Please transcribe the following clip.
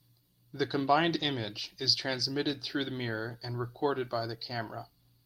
The combined image is transmitted through the mirror and recorded by the camera.